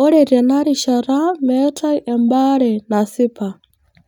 Ore tenarishata metaee embaree nasipa.